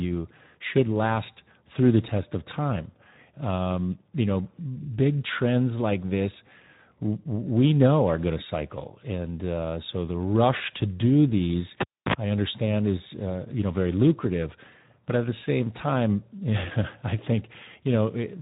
you should last through the test of time. Um, you know, big trends like this we know are going to cycle. And uh, so the rush to do these, I understand, is uh, you know very lucrative. But at the same time, I think you know